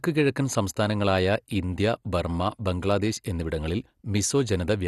വടക്കുകിഴക്കൻ സംസ്ഥാനങ്ങളായ India, Burma, Bangladesh എന്നിവിടങ്ങളിൽ മിസോ ജനത